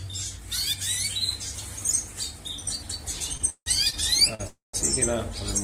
Así que nada, por el